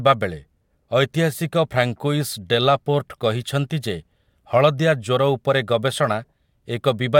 ହୋଇଥିବାବେଳେ, ଐତିହାସିକ Francois Delaporte କହିଛନ୍ତି ଯେ ହଳଦିଆ ଜ୍ୱର ଉପରେ ଗବେଷଣା ଏକ